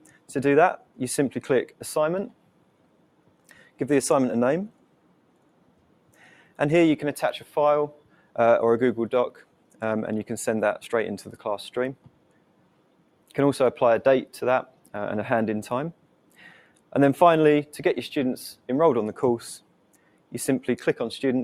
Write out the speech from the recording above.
To do that, you simply click Assignment, Give the assignment a name. And here you can attach a file uh, or a Google Doc, um, and you can send that straight into the class stream. You can also apply a date to that uh, and a hand-in time. And then finally, to get your students enrolled on the course, you simply click on Students,